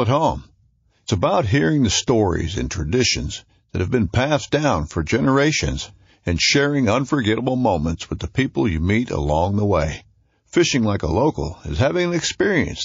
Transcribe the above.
it home. It's about hearing the stories and traditions that have been passed down for generations and sharing unforgettable moments with the people you meet along the way. Fishing like a local is having an experience